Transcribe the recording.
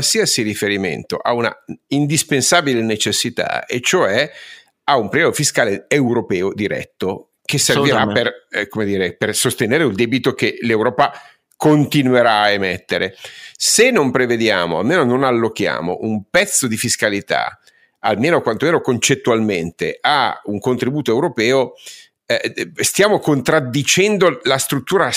qualsiasi riferimento a una indispensabile necessità, e cioè a un periodo fiscale europeo diretto che servirà per, eh, dire, per sostenere un debito che l'Europa continuerà a emettere. Se non prevediamo, almeno non allochiamo un pezzo di fiscalità, almeno quantomeno concettualmente, a un contributo europeo, eh, eh, stiamo contraddicendo la struttura